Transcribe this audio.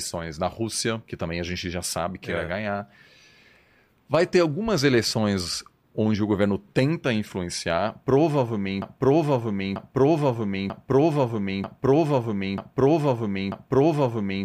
eleições na Rússia, que também a gente já sabe que é. vai ganhar. Vai ter algumas eleições onde o governo tenta influenciar, provavelmente